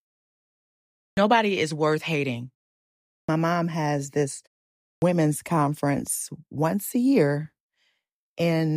Nobody is worth hating. My mom has this women's conference once a year in